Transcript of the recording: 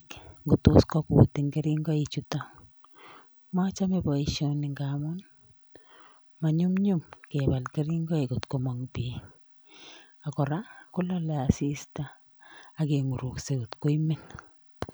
ngo tos koguut ing' keringoik chuutok. machame boisioni ngaamu manyumnyum kebal keringoik ngotkomong' peek akora kolale asista akeng'urukse kotkoimen